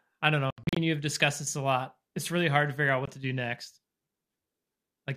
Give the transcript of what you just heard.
I don't know. Me and you have discussed this a lot. It's really hard to figure out what to do next. Like